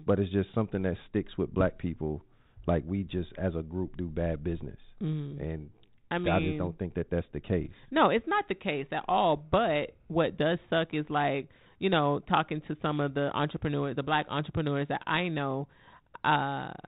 but it's just something that sticks with Black people. Like we just as a group do bad business, mm-hmm. and I mean, I just don't think that that's the case. No, it's not the case at all. But what does suck is like, you know, talking to some of the entrepreneurs, the black entrepreneurs that I know, uh,